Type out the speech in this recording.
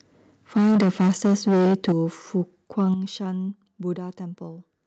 Find The fastest Way to Fo Guang Shan Buddha Temple